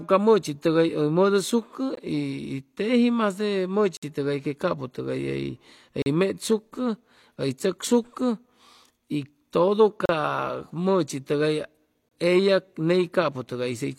ca mʉchi tʉgay hʉy mʉdʉsucʉ y teji masde mʉchi tʉgay que capʉ tʉgay hʉy hʉy mechsucʉ hʉy tzʉcsucʉ y todo ca mʉchi tʉgay ellag ney capʉ tʉgay hʉy